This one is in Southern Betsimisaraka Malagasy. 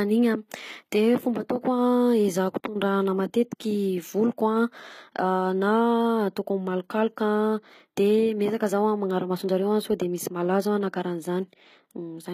iny a de fomba ataoko a ezahiko tondrahina matetiky voliko a na ataoko amin'ny malokaloka de miezaka zaho manara maso anjareo a sody misy malazo a na karaha an'zany zany